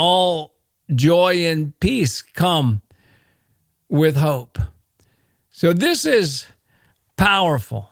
all joy and peace come with hope. So, this is powerful.